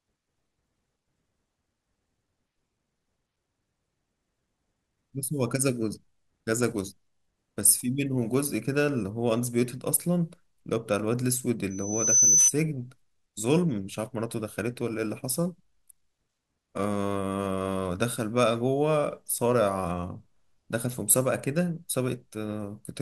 بس هو كذا جزء كذا جزء بس في منهم جزء كده اللي هو انسبيوتد اصلا اللي هو بتاع الواد الاسود اللي هو دخل السجن ظلم مش عارف مراته دخلته ولا ايه اللي حصل آه دخل بقى جوه صارع دخل في مسابقة كده مسابقة آه،